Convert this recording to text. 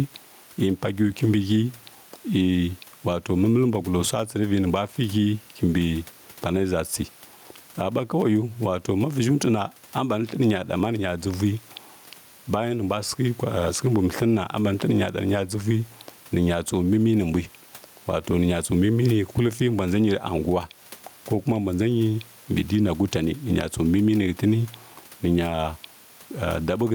iy pəpagwiki mbə hiə iy wato məmlə mbwa gullo swa ra tsərəvi nə mbwa fə biə panə ʒa tsə haba kawbyo wato ma vəʒhəntui na a bani thə niya da ma nə niya dʒəvvi baya nə mbwa səghə kwa thləna a bani thlə niya da niya tso mimi nə mbui wato nya tsu mimi na hulfi mbwa mbə anguwa kokuma mbwa dsaniə mbə dəna gutanə nə nya